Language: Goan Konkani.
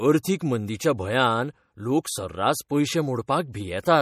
अर्थीक मंदिच्या भंयान लोक सर्रास पयशें मोडपाक भियेतात.